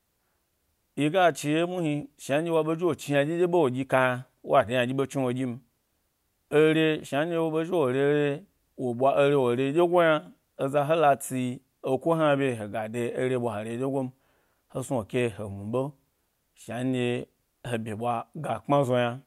yiga chiwye muhni, shna nɗye wo ɓe zhi wo chni. Ynadyi ɗye ɓe wo dyi ka yna wa de ynaɗyi ɓe chni wo ɗyim. Ere, shna nɗye wo ɓe zhi wo re’re wo ɓwa ere wo re ɗye go tna, eza hela tsi eko hna ɓye hega de era ɓwa he re ɗyegom. He snu he ke he mu’ɓ sa nɗye he ɓye wa ga kpma zo yna,